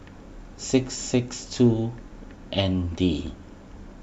six six two N D